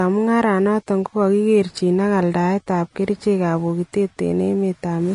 mung'areet noton kokakikeerchin ak aldaetab kericheekab bokitatet en emetab